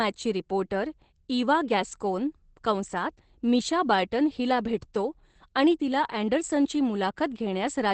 मॅचची reporter Eva Gascon कंसात Mischa Barton हिला भेटतो आणि तिला अँडरसनची मुलाखत घेण्यास